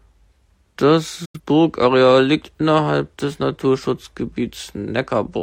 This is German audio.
Das Burgareal liegt innerhalb des Naturschutzgebiets Neckarburg.